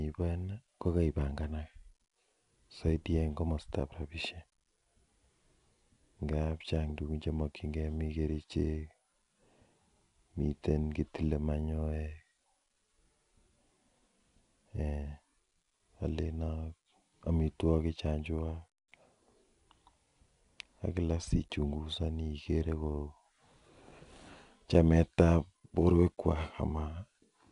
inibae kokoibanganage, en kamastab rabisiek. Ingab Chang tukuk chemakienge mi kerichek, miten kitele manyoek alen ak amituakik chon chuak ak kilaen chametabke en boruekuak